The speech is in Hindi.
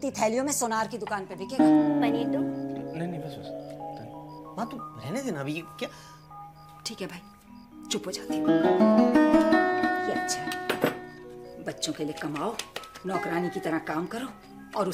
इतनी थैलियों में सोनार की दुकान पे बिकेगा पनीर तो नहीं नहीं बस बस माँ तू तो रहने देना अभी क्या ठीक है भाई चुप हो जाती हूँ ये अच्छा है बच्चों के लिए कमाओ नौकरानी की तरह काम करो और